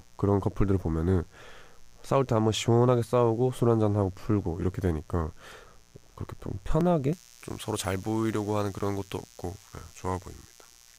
그런 커플들을 보면은 싸울 때 한번 시원하게 싸우고 술 한잔 하고 풀고 이렇게 되니까 그렇게 좀 편하게 좀 서로 잘 보이려고 하는 그런 것도 없고 네, 좋아 보입니다.